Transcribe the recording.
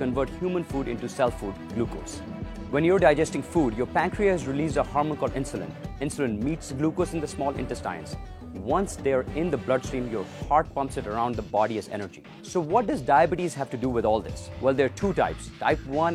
convert human food into cell food, glucose. When you're digesting food, your pancreas releases a hormone called insulin insulin meets glucose in the small intestines. Once they are in the bloodstream, your heart pumps it around the body as energy. So what does diabetes have to do with all this? Well, there are two types, type 1